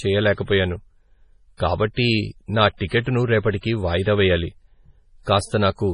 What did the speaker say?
చేయలేకపోయాను, కాబట్టి నా టికెట్టును రేపటికి వాయిదా వేయాలి. కాస్త నాకు